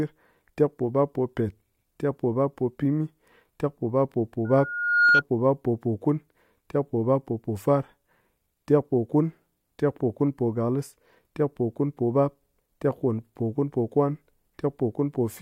tekpobap po pet, tekpobap po pimi, tekpobap po pobap, tekpobap po pokun, tekpobap po pofar, tekpokun, tekpokun po gaklis, tekpokun po bap, tekpokun po kwan, tekpokun po